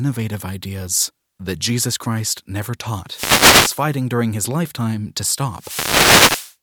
innovative ideas that Jesus Christ never taught and was fighting during his lifetime to stop.